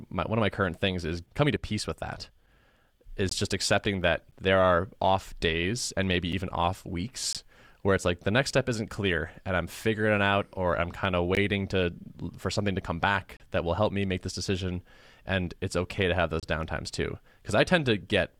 my one of my current things is coming to peace with that. Is just accepting that there are off days and maybe even off weeks where it's like the next step isn't clear and I'm figuring it out or I'm kind of waiting to for something to come back that will help me make this decision and it's okay to have those downtimes too because I tend to get